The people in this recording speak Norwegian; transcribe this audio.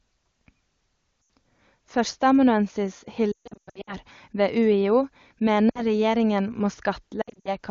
Førsteamanuensis Hilde Bojer ved UiO mener regjeringen må skattlegge